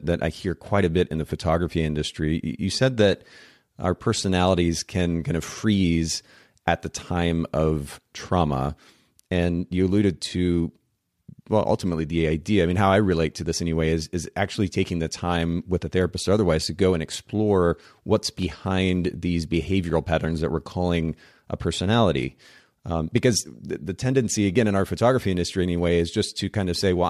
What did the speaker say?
that I hear quite a bit in the photography industry. You said that our personalities can kind of freeze at the time of trauma, and you alluded to well, ultimately the idea, I mean, how I relate to this anyway is, is actually taking the time with a therapist or otherwise to go and explore what's behind these behavioral patterns that we're calling a personality. Um, because the, the, tendency, again, in our photography industry anyway, is just to kind of say, well,